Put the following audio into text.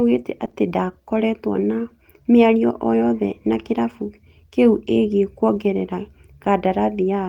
nĩaugĩte atĩ ndakoretwo na mĩario oyothe na kĩrabu kĩu ĩĩgiĩ kũongerera kandarathi